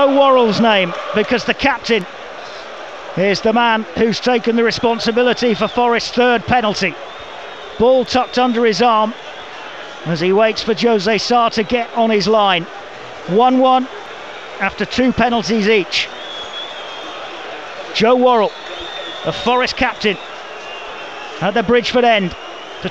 Worrall's name because the captain is the man who's taken the responsibility for Forest's third penalty. Ball tucked under his arm as he waits for Jose Sá to get on his line. 1 1 after two penalties each. Joe Worrall, the Forest captain, at the Bridgford end to